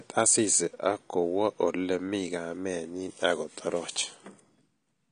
Asisi akowo ole mi kamenyi akotoroch